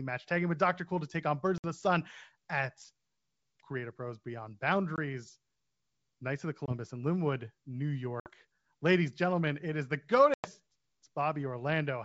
match, tagging with Dr. Cool to take on Birds the Sun at Create-A-Pro's Beyond Boundaries, Knights of the Columbus in Linwood, New York. Ladies, gentlemen, it is the GOATest. It's Bobby Orlando.